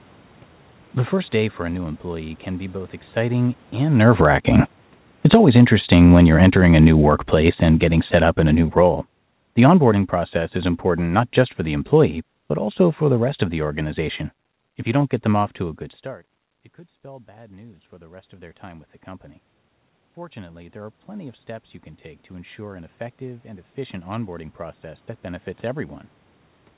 The first day for a new employee can be both exciting and nerve wracking. It's always interesting when you're entering a new workplace and getting set up in a new role. The onboarding process is important not just for the employee, but also for the rest of the organization. If you don't get them off to a good start, it could spell bad news for the rest of their time with the company. Fortunately, there are plenty of steps you can take to ensure an effective and efficient onboarding process that benefits everyone. By